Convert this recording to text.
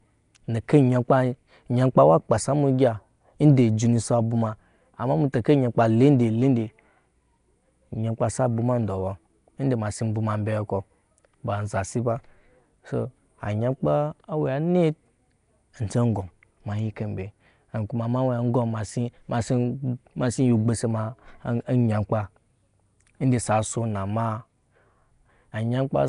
neke nyamkpa nyamkpa a kpasa emu egya ende ejut eni si bwoma amma mu teke onyamkpa a lee nde lee nde onyankpa sa bwoma ndɔ ba ende ema sin bwoma embe kɔba enza si ba anyamkpa awe anit anje angoma ema yike mbe an kuma ma we aŋgom ema si yu ogbose ma anyan kpa ende sa son n ma anyamkpa